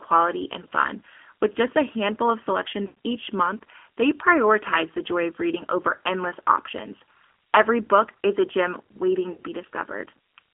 quality and fun. With just a handful of selections each month, they prioritize the joy of reading over endless options. Every book is a gem waiting be discovered.